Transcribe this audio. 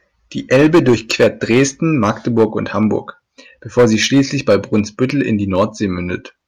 Die Elbe durchquert Dresden, Magdeburg und Hamburg, bevor sie schließlich bei Brunsbüttel in die Nordsee mündet.